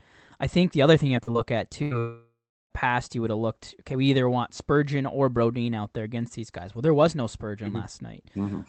I think the other thing you have to look at too past you would have looked okay. We either want Spurgeon or Brodin out there against these guys. Well, there was no Spurgeon mm-hmm. last night. Mm-hmm.